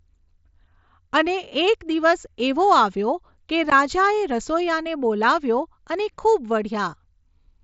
અને એક દિવસ એવો આવ્યો કે રાજાએ રસોઈયાને બોલાવ્યો અને ખૂબ વઢ્યા.